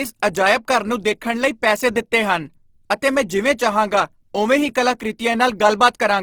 ਇਸ ਅਜਾਇਬ ਘਰ ਨੂੰ ਦੇਖਣ ਲਈ ਪੈਸੇ ਦਿੱਤੇ ਹਨ, ਅਤੇ ਮੈਂ ਜਿਵੇਂ ਚਾਹਾਂਗਾ ਉਵੇਂ ਹੀ ਕਲਾਕ੍ਰਿਤੀਆਂ ਨਾਲ ਗੱਲਬਾਤ ਕਰਾਂਗਾ!